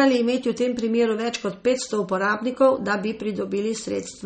morali imeti v tem primeru več kot petsto uporabnikov, da bi dobili sredstva.